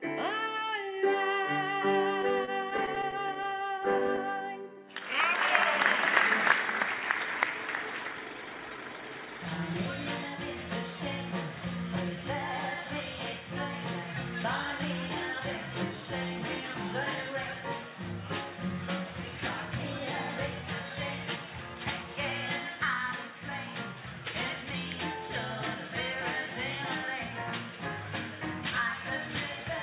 allein. Ja.